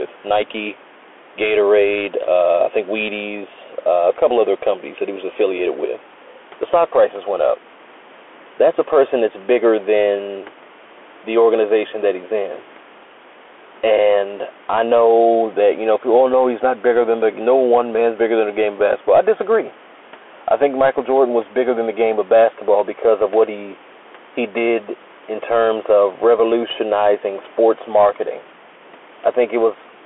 with Nike, Gatorade, uh, I think Wheaties, uh, a couple other companies that he was affiliated with. The stock prices went up. That's a person that's bigger than the organization that he's in. And I know that, you know, people, oh no, he's not bigger than the, no one man's bigger than the game of basketball. I disagree. I think Michael Jordan was bigger than the game of basketball because of what he he did in terms of revolutionizing sports marketing. I think it was